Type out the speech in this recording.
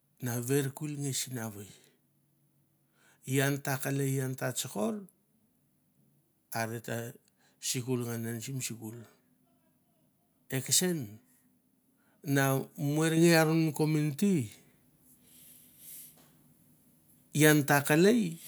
na ver kuli nge sinavei ian ta kelei ian ta tsokor are ta sikul ngan an sim sikul. E kesen na morngei i aron mi community ian ta kelei